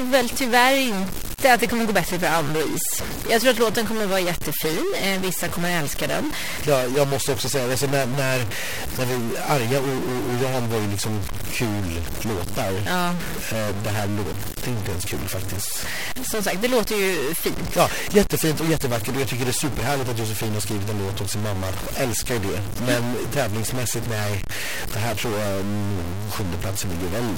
väl tyvärr inte inte att det kommer gå bättre för Ann-Louise. Jag tror att låten kommer vara jättefin. Eh, vissa kommer älska den. Ja, jag måste också säga det. Alltså när, när, när vi, Arja och, och, och Jan var ju liksom kul låtar. Ja. Eh, det här låter inte ens kul faktiskt. Som sagt, det låter ju fint. Ja, jättefint och jättevackert och jag tycker det är superhärligt att Josefin har skrivit en låt åt sin mamma. Älskar ju det. Men tävlingsmässigt, nej. Det här tror jag nog sjunde platsen ligger väldigt,